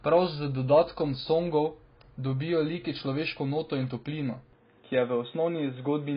Prav z dodatkom songov dobijo liki človeško noto in toplino, ki je v osnovni zgodbi